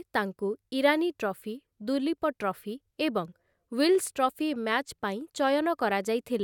ତାଙ୍କୁ Irani trophy, Duleep trophy ଏବଂ Wills trophy match ପାଇଁ ଚୟନ କରାଯାଇଥିଲା